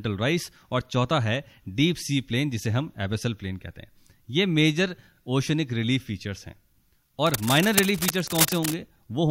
rice और चौथा है डीप सी प्लेन जिसे हम एबेसल प्लेन कहते हैं ये मेजर ओशनिक रिलीफ फीचर्स हैं और माइनर रिलीफ फीचर्स कौन से होंगे वो